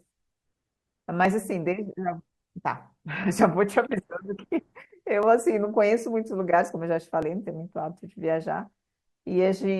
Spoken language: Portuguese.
Mas assim, desde... já- tá, já vou te avisando que eu assim não conheço muitos lugares, como eu já te falei, não tenho muito hábito de viajar. E a gente